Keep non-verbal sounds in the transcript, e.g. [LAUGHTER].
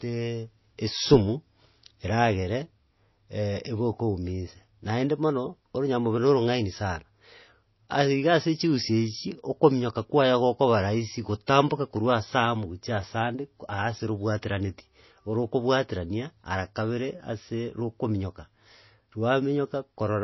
esumu eragere [HESITATION] egokoumize, naende mono oronyambobe na orong'aini sana. Aaa iga ase echiusu echi, okominyoka kwaye gokoba raisi gotamboka korwa asa amo gochia asa ande aa ase robwataraneti orokobwaterania ara kabere ase rokominyoka, rwaminyoka korora